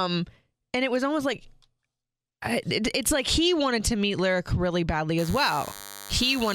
and it was almost like it's like he wanted to meet Lyric really badly as well. He wanted